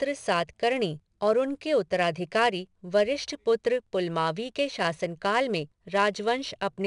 सातकर्णी और उनके उत्तराधिकारी वशिष्ठपुत्र पुलमावी के शासनकाल में राजवंश अपने